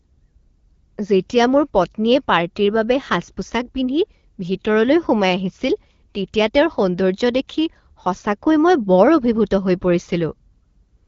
যেতিয়া মোৰ পত্নীয়ে পাৰ্টীৰ বাবে সাজ পোছাক পিন্ধি ভিতৰলৈ সোমাই আহিছিল তেতিয়া তেওঁৰ সৌন্দৰ্য্য দেখি সঁচাকৈ মই বৰ অভিভূত হৈ পৰিছিলোঁ।